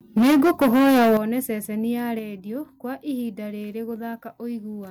nĩ ngũkũhoya woone ceceni ya rĩndiũ kwa ihinda rĩrĩ gũthaaka ũiguano